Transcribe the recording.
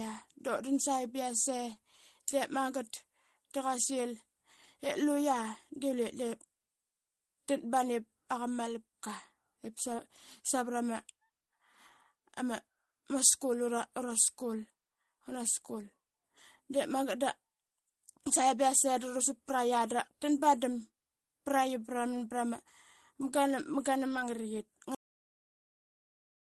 a dut dan saqi ba yase. De magat da qa sil i luya de luqip tan ban iva qa ma malapka ip savat ura school. De magat da dut dan saqia ba yase dra rlusap praqi dran ban dam praqi braman prama ganam ama ngariqit ngana